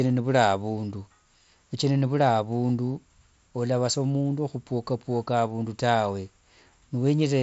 nivuri avundu olava sa mundu wahupwokapwoka avundu tawe. Niwenyere